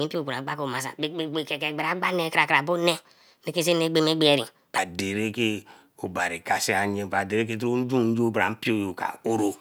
krakra nee kra bo nee raka bonebonegberi obari kase yee bra njun mpioo ka oro.